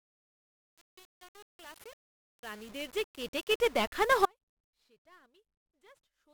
জীববিজ্ঞানের ক্লাসে প্রাণীদের যে কেটে কেটে দেখানো